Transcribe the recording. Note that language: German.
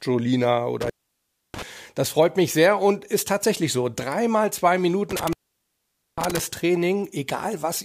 Jolina oder das freut mich sehr und ist tatsächlich so. Dreimal zwei Minuten Training, egal was